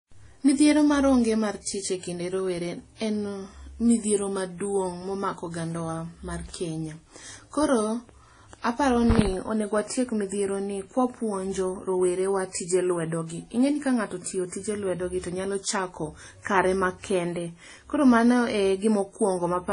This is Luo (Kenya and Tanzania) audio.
Midhiero mar onge mar tich ekinde rowere en midhiero maduong momako ogandawa mar Kenya. Koro aparoni onego watiek midhiero ni ka wapuonj rowere wa tije lwedo gi. Ingeni ka ngato otiyo tije lwedogi to nyalo chako kare ma kende koro mano e gima aporo mokuongo ma